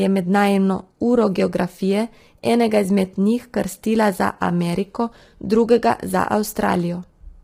je med najino uro geografije enega izmed njih krstila za Ameriko, drugega za Avstralijo.